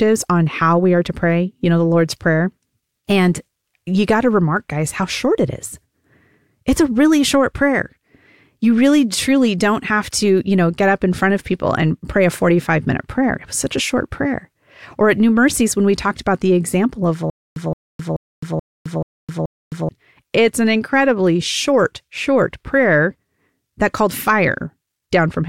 on how we are to pray, you know, the Lord's Prayer. And you got to remark, guys, how short it is. It's a really short prayer. You really truly don't have to, you know, get up in front of people and pray a 45 minute prayer. It was such a short prayer. Or at New Mercies, when we talked about the example of It's an incredibly short, short prayer that called fire down from